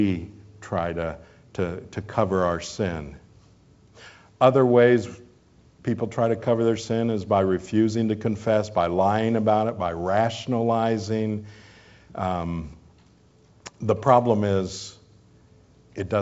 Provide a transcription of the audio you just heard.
we try to, to, to cover our sin. Other ways people try to cover their sin is by refusing to confess, by lying about it, by rationalizing. Um, the problem is, it